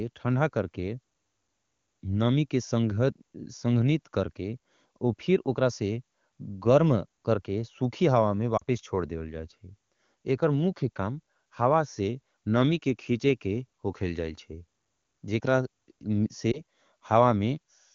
धन्धा करके, नमी के संगनित करके, उपिर उकरा से गर्म करके सुखी हावा में वापेश छोड़ देवल जाएजे। एकर मुखी काम हावा से नमी के खिचे के हो खेल जाएजे। जेकरा से हावा में